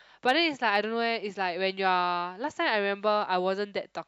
but then is like I don't know eh is like when you are last time I remember I wasn't that talkative